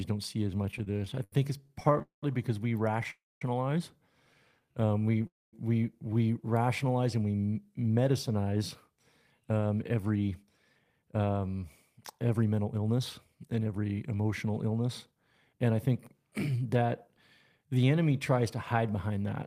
don't see as much of this. I think it's partly because we rationalize. Um, we we we rationalize and we medicinize um, every um, every mental illness and every emotional illness. And I think that the enemy tries to hide behind that.